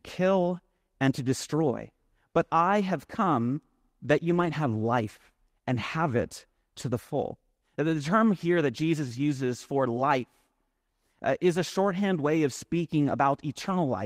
kill and to destroy. But I have come that you might have life and have it to the full. And the term here that Jesus uses for life uh, is a shorthand way of speaking about eternal life